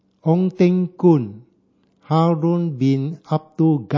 Ong Teng Koon Harun bin Abdul